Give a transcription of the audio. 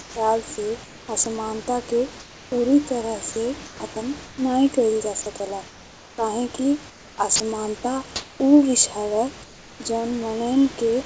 ख्याल से असमानता के पूरी तरह से खत्म नहीं कइल जा सकेला। काहेकि असमानता ऊ विश हवा जउन मनईन के